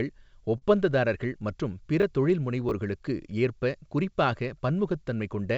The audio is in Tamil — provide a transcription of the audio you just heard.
ஒப்பந்ததாரர்கள் மற்றும் பிற தொழில்முனைவோர்களுக்கு ஏற்ப குறிப்பாக, பன்முகத்தன்மை கொண்ட